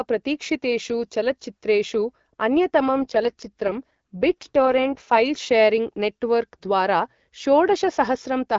प्रतीक्षितेषु चलच्चित्रेषु अन्यतमं चलच्चित्रं bit torrent file sharing network द्वारा षोडशसहस्रं तः